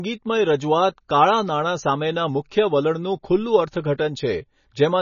સંગીતમય રજૂઆત કાળા નાણાં સામેના મુખ્ય વલણનું ખુલ્લું અર્થઘટન છે, જેમાં